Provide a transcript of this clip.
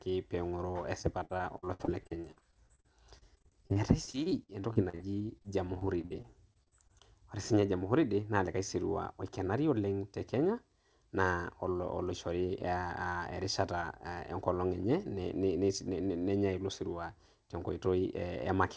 pee eng'oru esipata olosho le Kenya. Eatai sii entoki naji Jamhuri day, ore siininye jamhuri day naa olikai sirua oikenari oleng' te kenya naa oloishori erishata eng'olong' enye, nenyai ele sirua te nkoitoi e makewon.